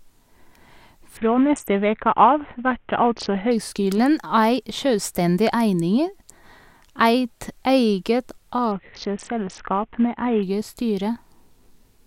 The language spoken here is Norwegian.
Frå neste veke av vert altså høgskulen ei sjølvstendig eining, eit eige aksjeselskap med eige styre.